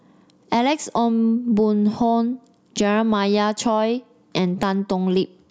Alex Ong Boon Hau Jeremiah Choy and Tan Thoon Lip